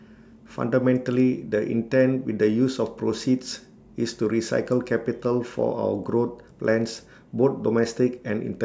fundamentally the intent with the use of proceeds is to recycle capital for our growth plans both domestic and